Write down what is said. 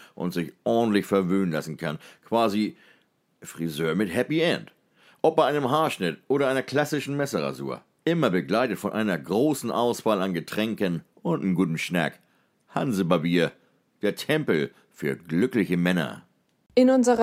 und sich ordentlich verwöhnen lassen kann. Quasi Friseur mit Happy End. Ob bei einem Haarschnitt oder einer klassischen Messerrasur. Immer begleitet von einer großen Auswahl an Getränken und einem guten Schnack. Hansebarbier, der Tempel für glückliche Männer. In unserer